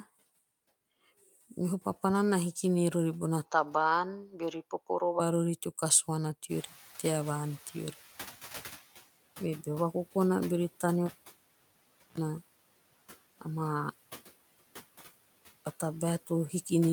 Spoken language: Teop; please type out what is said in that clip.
Meho papana na hiki ni rori bona taba ann beori popo rova rori teo kasuana teori. tea vaan teori. Me beo vakokona. beori taneo amaa tabae to hiki